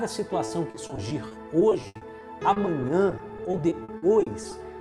situação que surgir hoje, amanhã ou depois